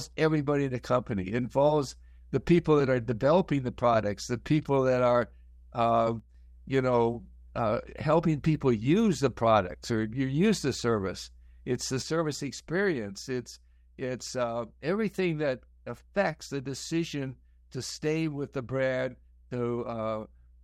everybody in the company. It involves the people that are developing the products, the people that are, uh, you know, uh, helping people use the products or you use the service. It's the service experience. It's it's uh, everything that affects the decision to stay with the brand, to uh,